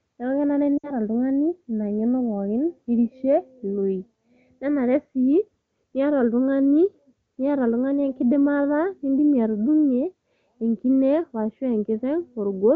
Neeku kenare niata oltungani ina ngeno pookin nirishie iloik. Nenare sii niata oltungani niata engidimata niidim atudungie enkine arashu enkiteng' olgos